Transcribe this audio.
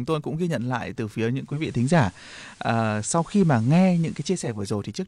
tôi cũng ghi nhận lại từ phía những quý vị thính giả. À, sau khi mà nghe những cái chia sẻ vừa rồi thì trước